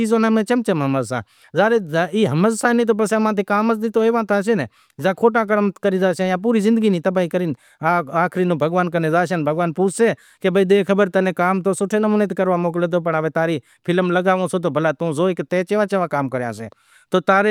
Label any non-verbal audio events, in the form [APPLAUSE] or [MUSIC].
سیاں، بھنڈارو شروع کرے پسے بدہا امیں زمانڑاں سیں، زمانڑے چھیڑے پسے ایئاں ناں پسے [NOISE] کانہوڑو آویشے، کانہوڑو مطلب کرشنا جنم اسٹمی آوی شے، جنم اسٹمی آوے شے پسے تقریبن جارے رات رو سندر ماں لے کرے تارے کرشن بھگوان رو جنم تھو تو، جنم تھو تو پسے ایوا ٹانڑے کرشن بھگوان ری مورتیوں سئہ کوئی ماٹی را کانہوڑا ٹھائیوے